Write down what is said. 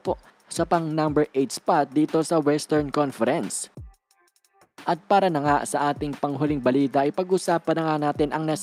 sa pang number 8 spot dito sa Western Conference. At para na nga sa ating panghuling balita, pag usapan na nga natin ang